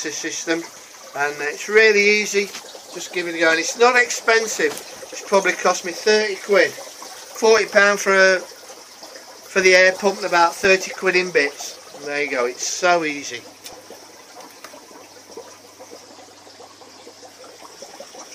this system. And uh, it's really easy. Just give it a go. And it's not expensive. It's probably cost me 30 quid. 40 pound for a, for the air pump and about 30 quid in bits. And there you go, it's so easy.